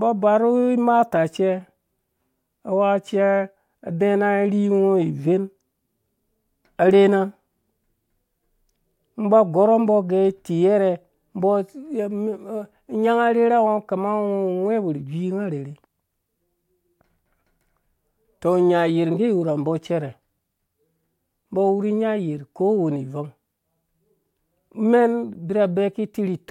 ba ba rhu imata cɛ agwhɛkaciya adɛɛ na rhi ngɔ iven a rhena ngo ba gɔrhɔ mbɔ gɛ itiyerge mbɔ a nyanga arherha ngɔ kama whewhergwi nga rherhe tɔ inya yerh ngge wurha mbɔ cɛrɛ mbɔ awu rhi inya yerh ko wane ivang mɛn birha bɛɛ ki lirhi